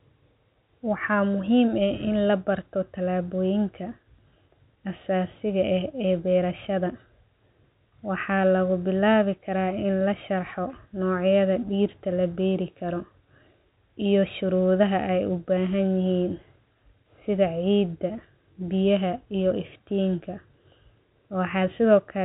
Waxaa muhiim eh in labarto talaboyinkaa, asasiga eh ee berashaada, waxaa lagu bilawi karaa in lasharxo nocyaada geedka la beeri karo iyo sharudhaha ee u bahan yihin, sidha ciida, biyaha iyo iftinkaa, waxaa sidhokale